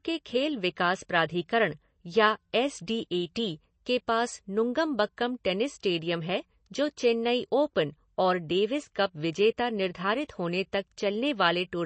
के खेल विकास प्राधिकरण या एस डी ए टी के पास नुंगमबक्कम टेनिस स्टेडियम है जो चेन्नई ओपन और डेविस कप विजेता निर्धारित होने तक चलने वाले